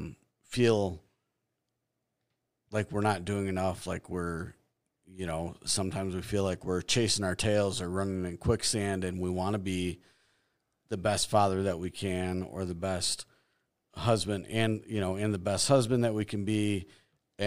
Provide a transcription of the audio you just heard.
feel like we're not doing enough. Like we're you know sometimes we feel like we're chasing our tails or running in quicksand, and we want to be the best father that we can or the best husband and you know and the best husband that we can be